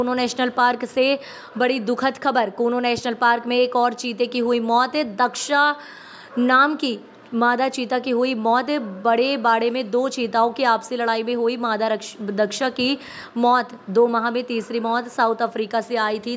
कोनो national park से बड़ी दुखद खबर कोनो नेशनल पार्क में एक और चीते की हुई मौत है दक्षा नाम की मादा चीता की हुई मौत बड़े बाड़े में दो चीताओं की आपसी लड़ाई में हुई मादा दक्षा की मौत दो माह में तीसरी मौत साउथ अफ्रीका से आई थी